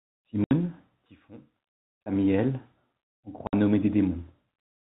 Simoun, Typhon, Samiel ; on croit nommer des démons.